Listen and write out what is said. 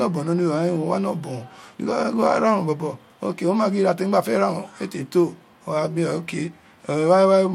obon ni onuwe ain in mo wa ni obo di wo fe ra uran ni obon wo ma gio ira ti mo gba fe ra urun ee te to wa biro okay ira wawe wawe